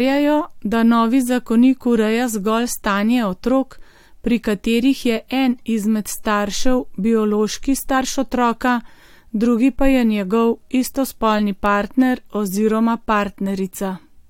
da novi zakonik ureja zgolj stanje otrok, pri katerih je en izmed staršev biološki starš otroka, drugi pa je njegov istospolni partner oziroma partnerica.